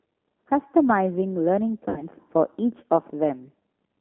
customising learning plans for each of them